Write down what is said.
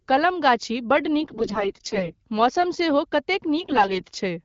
कलम गाछी बड्ड नीक बुझाइत छै, मौसम सेहो कतेक नीक लगैत छै।